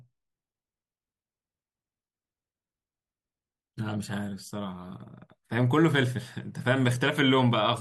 لا مش عارف الصراحة فاهم كله فلفل انت فاهم باختلاف اللون بقى